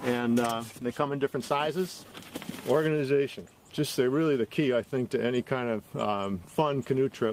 And uh, they come in different sizes. Organization, just they really the key I think to any kind of um, fun canoe trip